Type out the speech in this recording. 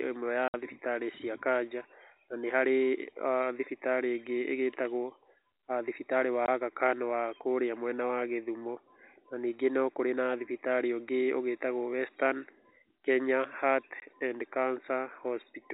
ĩmwe ya thibitarĩ cia kanja, na nĩ harĩ thibitarĩ ĩngĩ ĩgĩtagwo thibitarĩ wa Aga Khan wa kũrĩa mwena wa Gĩthumo, na ningĩ no kũrĩ na thibitarĩ ũngĩ ũgĩtagwo Western Kenya Heart and Cancer Hospital.